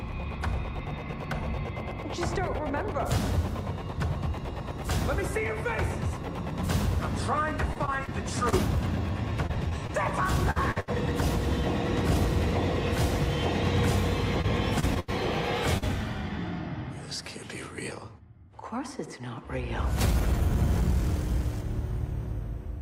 I just don't remember. Let me see your faces. I'm trying to find the truth. That's a lie! This can't be real. Of course it's not real.